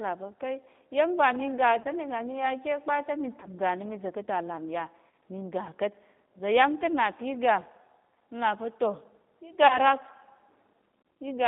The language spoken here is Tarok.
là pa̱, kai iya̱m va mi ga mi ga mi ya kye kpa te mi təm ngga nnəm iza̱ ka̱ ta làm yà? Mi ga ka̱t, za̱ yáng ká̱ nna pa̱ í ga, n là pa̱ to, í ga rak í ga